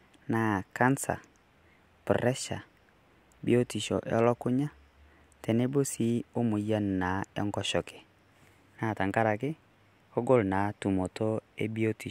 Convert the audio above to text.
naa kansa, presha, biotisho e olkunyaa teneboo sii o moyian naa e nkosheke. Naa tang'araki kegol naa tumotoo e biotisho